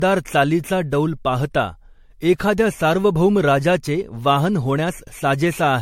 चालीचा डौल पाहता, एखाद्या सार्वभौम राजाचे वाहन होण्यास साजेसा